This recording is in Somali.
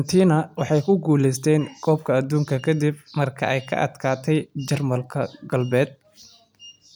Argentina waxay ku guuleysatay Koobka Adduunka kadib markii ay ka adkaatay Jarmalka Galbeed.